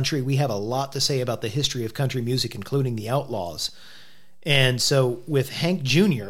country, we have a lot to say about the history of country music, including the outlaws. And so with Hank Jr.,